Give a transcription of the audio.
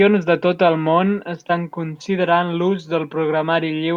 de tot el món estan considerant l'ús del programari lliure